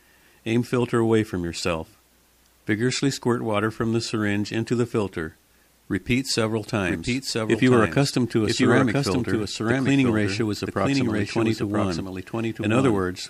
Aim filter away from yourself. Vigorously squirt water from the syringe into the filter. Repeat several times. If you are accustomed to a ceramic filter, the cleaning ratio is approximately 20 to 1. In other words,